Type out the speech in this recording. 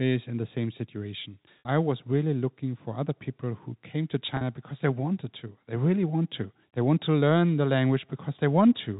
is in the same situation. I was really looking for other people who came to China because they wanted to. They really want to. They want to learn the language because they want to.